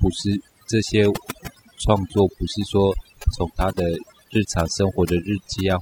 是这些创作，不是说从他的日常生活的日记啊